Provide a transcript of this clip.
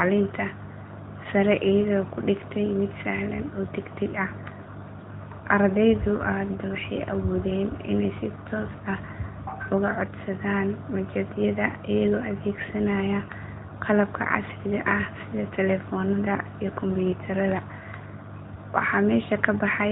tacliinta sare iyadoo ka dhigtay mid sahlan oo degdeg ah. Ardaydu hadda waxay awoodeen inay si toos ah uga codsadaan machadyada iyagoo adeegsanaya qalabka casriga ah sida telefoonada iyo kombiyuutarada. Waxaa meesha ka baxay